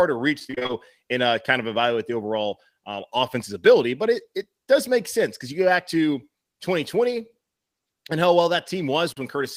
to reach to go and uh, kind of evaluate the overall um, offense's ability. But it, it does make sense because you go back to 2020 and how well that team was when Curtis